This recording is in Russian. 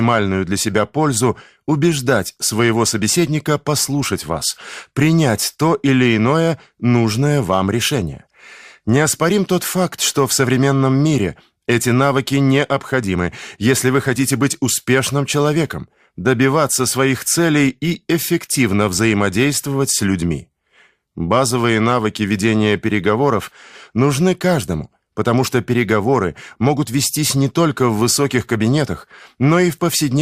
максимальную для себя пользу, убеждать своего собеседника послушать вас, принять то или иное нужное вам решение. Неоспорим тот факт, что в современном мире эти навыки необходимы, если вы хотите быть успешным человеком, добиваться своих целей и эффективно взаимодействовать с людьми. Базовые навыки ведения переговоров нужны каждому, потому что переговоры могут вестись не только в высоких кабинетах, но и в повседневной